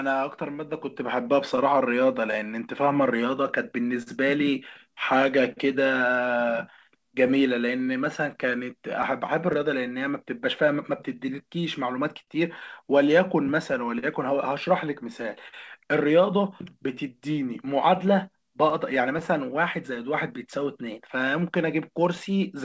انا اكتر ماده كنت بحبها بصراحه الرياضه لان انت فاهمه الرياضه كانت بالنسبه لي حاجه كده جميله لان مثلا كانت احب احب الرياضه لان هي ما بتبقاش فاهم ما بتديلكيش معلومات كتير وليكن مثلا وليكن هو- هشرح لك مثال الرياضه بتديني معادله بقدر يعني مثلا واحد زائد واحد بتساوي اتنين فممكن اجيب كرسي